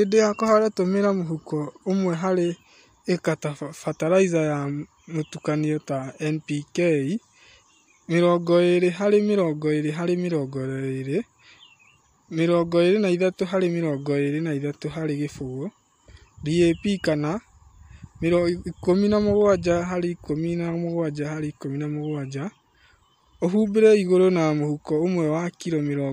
Hĩndĩ ya kũhanda tũmĩra mũhũko ũmwe harĩ ĩka fatalaitha ya mũtukanio ta NPK(20:20:20,23:23;0),DAP kana 17:17:17) Ũhumbire igũrũ na mũhuko umwe wa kilo mirongo